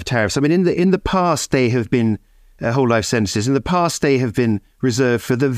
tariffs. I mean, in the in the past, they have been uh, whole life sentences. In the past, they have been reserved for the